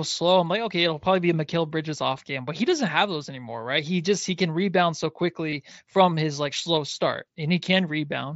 slow. I'm like, okay, it'll probably be a Mikal Bridges off game, but he doesn't have those anymore, right? He just he can rebound so quickly from his like slow start, and he can rebound.